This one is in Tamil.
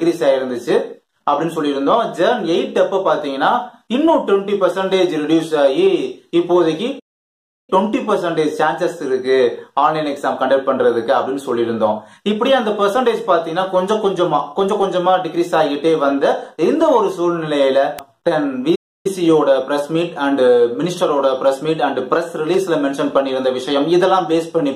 டிகிரீஸ் ஆயிருந்துச்சு அப்படின்னு சொல்லியிருந்தோம் ஜேர்ன் எயிட் அப்ப பார்த்தீங்கன்னா இன்னும் டுவெண்ட்டி பர்சன்டேஜ் ரிடியூஸ் ஆகி இப்போதைக்கு டுவெண்ட்டி பர்சன்டேஜ் சான்சஸ் இருக்கு ஆன்லைன் எக்ஸாம் கண்டக்ட் பண்றதுக்கு அப்படின்னு சொல்லியிருந்தோம் இப்படி அந்த பர்சன்டேஜ் பாத்தீங்கன்னா கொஞ்சம் கொஞ்சமா கொஞ்சம் கொஞ்சமா டிக்ரீஸ் ஆகிட்டே வந்த இந்த ஒரு சூழ்நிலையில டென் விசியோட பிரஸ் மீட் அண்ட் மினிஸ்டரோட பிரஸ் மீட் அண்ட் பிரஸ் ரிலீஸ்ல மென்ஷன் பண்ணியிருந்த விஷயம் இதெல்லாம் பேஸ் பண்ணி